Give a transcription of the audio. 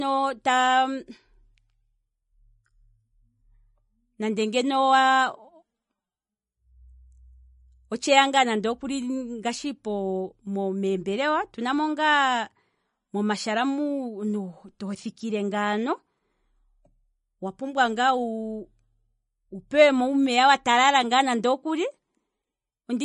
otaa, nande ngeno owaa, otsheya ngaa nande okuli ngashi po- mo- meembelewa, otuna mo ngaa momashala mu hothikile ngaano, wa pumbwa ngaa wu pewemo nande uumeya wa talala ngaa nande okuli, ondina